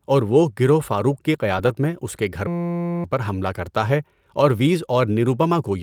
اور وہ گروہ فاروق کی قیادت میں اس کے گھر پر حملہ کرتا ہے اور ویز اور نروپما کو